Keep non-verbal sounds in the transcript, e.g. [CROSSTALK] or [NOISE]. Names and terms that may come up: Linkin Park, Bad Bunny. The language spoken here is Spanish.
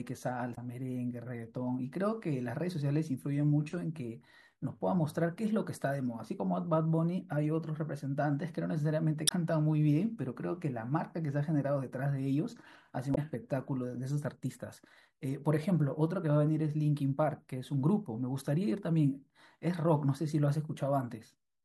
que salsa, merengue, reggaetón. Y creo que las redes sociales influyen mucho en que nos pueda mostrar qué es lo que está de moda. Así como Bad Bunny, hay otros representantes que no necesariamente [LAUGHS] cantan muy bien, pero creo que la marca que se ha generado detrás de ellos hacen espectáculo de esos artistas. Eh, por ejemplo, otro que va a venir es Linkin Park, que es un grupo. Me gustaría ir también. Es rock, no sé si lo has escuchado antes.